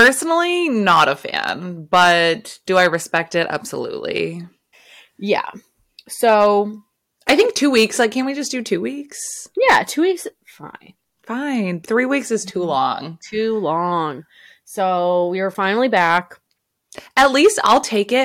Personally, not a fan, but do I respect it? Absolutely. Yeah. So I think two weeks, like, can we just do two weeks? Yeah, two weeks, fine. Fine. Three weeks is too mm-hmm. long. Too long. So we are finally back. At least I'll take it,